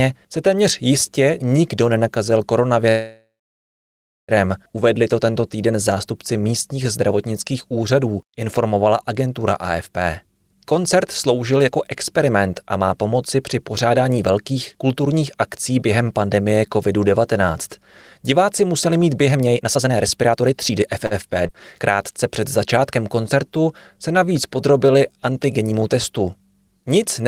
se téměř jistě nikdo nenakazil koronavirem. Uvedli to tento týden zástupci místních zdravotnických úřadů, informovala agentura AFP. Koncert sloužil jako experiment a má pomoci při pořádání velkých kulturních akcí během pandemie COVID-19. Diváci museli mít během něj nasazené respirátory třídy FFP2. Krátce před začátkem koncertu se navíc podrobili antigennímu testu. Nic